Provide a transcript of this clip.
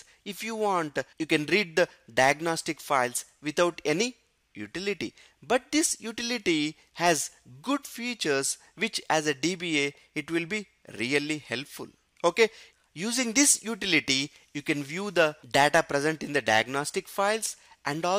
If you want, you can read the diagnostic files without any utility. But this utility has good features which as a DBA it will be really helpful. Okay, Using this utility, you can view the data present in the diagnostic files and